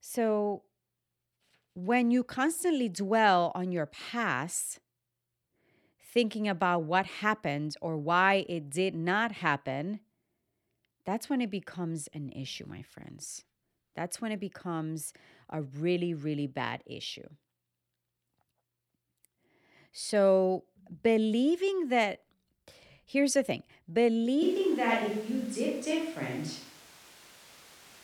So, when you constantly dwell on your past, thinking about what happened or why it did not happen, that's when it becomes an issue, my friends. That's when it becomes a really, really bad issue. So, believing that, here's the thing believing that if you did different,